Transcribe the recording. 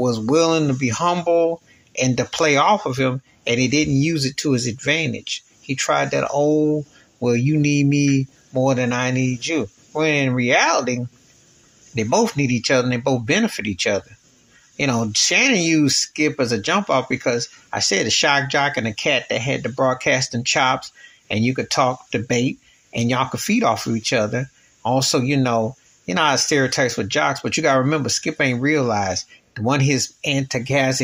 was willing to be humble and to play off of him and he didn't use it to his advantage. He tried that old, oh, well, you need me more than I need you. When in reality, they both need each other and they both benefit each other. You know, Shannon used Skip as a jump off because I said the shock jock and the cat that had the broadcasting chops, and you could talk, debate, and y'all could feed off of each other. Also, you know, you know I stereotypes with jocks, but you gotta remember Skip ain't realized the one his antagonist